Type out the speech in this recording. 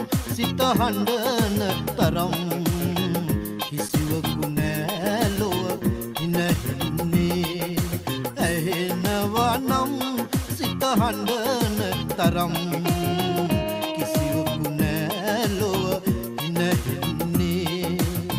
සිත හඬන තරම් කිසිවකු නෑ ලොව හිනහින්නේ ඇහෙනවා නම් සිත හඬන තරම් කිසිවකු නෑ ලොව හිනහින්නේ